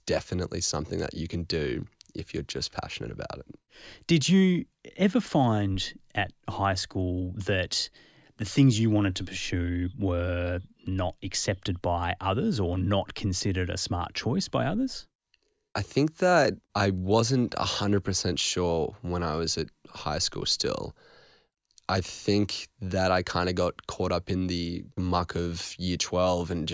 definitely something that you can do if you're just passionate about it. Did you ever find at high school that the things you wanted to pursue were not accepted by others or not considered a smart choice by others? I think that I wasn't 100% sure when I was at high school still. I think that I kind of got caught up in the muck of year 12 and